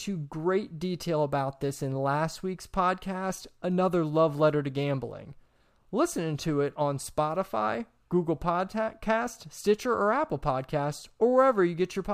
great detail about this in last week's podcast, Another Love Letter to Gambling. Listening to it on Spotify, Google Podcast, Stitcher, or Apple Podcast, or wherever you get your